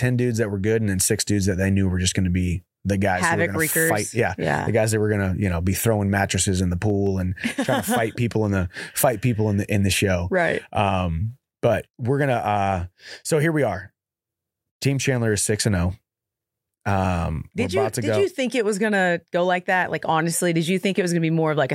10 dudes that were good and then six dudes that they knew were just gonna be the guys Havoc that were going to fight. Yeah, yeah, the guys that were going to you know be throwing mattresses in the pool and trying to fight people in the fight people in the in the show. Right. Um, but we're gonna. Uh, so here we are. Team Chandler is six and zero. Oh. Um, did you did go. you think it was gonna go like that? Like honestly, did you think it was gonna be more of like a